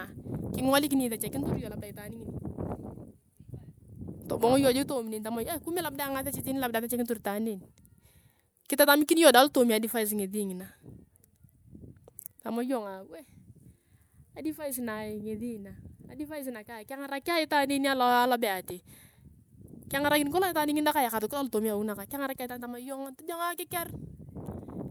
kingolik ni isechakinitor iyong itaan ngini. Tobong iyong jik nyuma tamaa kumbe ayong asechakinitor itaan en, kitatamikin iyong dae alotoomi adivice ngina. Tamaa iyongaa advice ngina ngesi na. Advice nakaa kengarak ayong itaan en alowai alobe ati, kengarakini kolong ayong itaan ngini na kayakarit kolong ayong alotooma awi nakang na kengarak ayong itaan ngini tamaa iyongaa tojongo akiker,